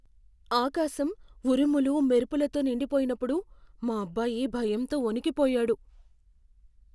ఆకాశం ఉరుములు, మెరుపులతో నిండిపోయినప్పుడు మా అబ్బాయి భయంతో వణికిపోయాడు.